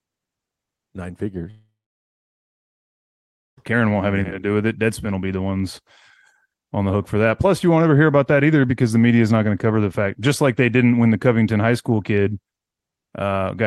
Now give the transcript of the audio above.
nine figures. Karen won't have anything to do with it. Deadspin will be the ones on the hook for that. Plus, you won't ever hear about that either because the media is not going to cover the fact. Just like they didn't when the Covington High School kid uh, got